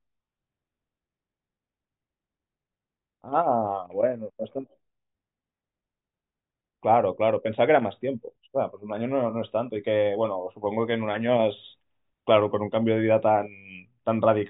Ah, bueno, no es tanto. Claro, claro, pensaba que era más tiempo. Claro, pues un año no, no es tanto y que, bueno, supongo que en un año has, claro, con un cambio de vida tan, tan radical